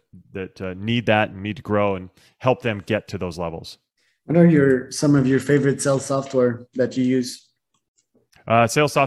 that uh, need that and need to grow and help them get to those levels. What are your some of your favorite sales software that you use? Uh, sales software.